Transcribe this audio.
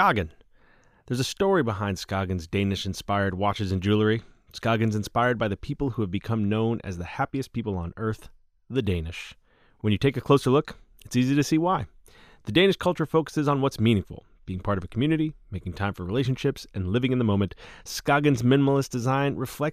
Skagen. There's a story behind Skagen's Danish inspired watches and jewelry. Skagen's inspired by the people who have become known as the happiest people on earth, the Danish. When you take a closer look, it's easy to see why. The Danish culture focuses on what's meaningful being part of a community, making time for relationships, and living in the moment, Skagen's minimalist design reflects